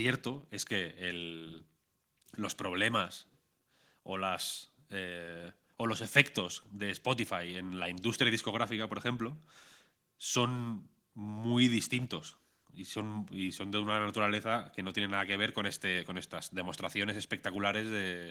cierto es que los problemas o las eh, o los efectos de Spotify en la industria discográfica por ejemplo son muy distintos y son, y son de una naturaleza que no tiene nada que ver con, este, con estas demostraciones espectaculares de,